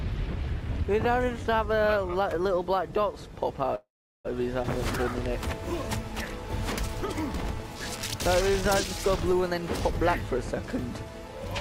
He doesn't have a little black dots pop out of his eyes for a minute. So his eyes just go blue and then pop black for a second.